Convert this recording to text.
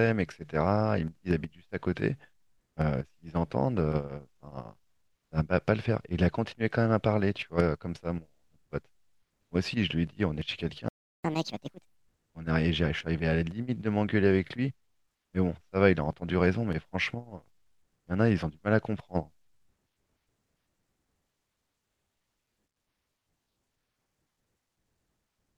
etc. Ils, me- disent, ils habitent juste à côté. Euh, s'ils entendent, euh, enfin, ça va pas le faire. Et il a continué quand même à parler, tu vois, comme ça, mon pote. Moi aussi, je lui ai dit, on est chez quelqu'un, mec, euh, t'écoutes. On est, arrivé- j'ai- je suis arrivé à la limite de m'engueuler avec lui. Mais bon, ça va, il a entendu raison, mais franchement, il y en a, ils ont du mal à comprendre.